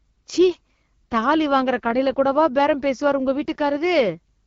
ச்சீ, தாலி வாங்கற கடையில கூடவா பேரம் பேசுவார் உங்க வீட்டுக்காரரு?